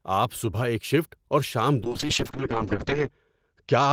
آپ صبح ایک شفٹ اور شام دوسری شفٹ میں کام کرتے ہیں! کیا